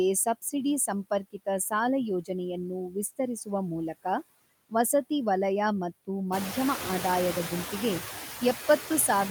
subsidy ಸಂಪರ್ಕಿತ ಸಾಲ ಯೋಜನೆಯನ್ನು ವಿಸ್ತರಿಸುವ ಮೂಲಕ ವಸತಿ ವಲಯ ಮತ್ತು ಮಧ್ಯಮ ಆದಾಯದ ಗುಂಪಿಗೆ ಎಪ್ಪತ್ತು ಸಾವಿರ